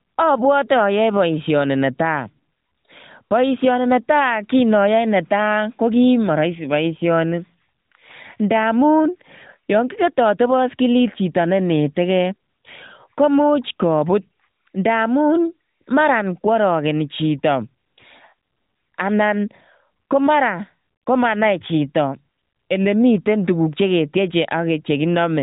Abwete ayoe boisini neta. Boisioni neta, kinoyoe neta, ko kimoroisi boisioni. Ndamun yon kiketoti baskilit chito ne ineteke komuch kobut ndamun marakworogeni chito anan ko mara komanai chito elemiten tuguk che ketieche ak chekinome.